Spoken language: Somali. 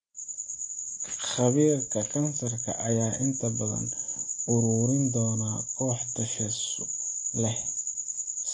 Khabiirka Kansarka ayaa inta badan ururin doona koox takhasus leh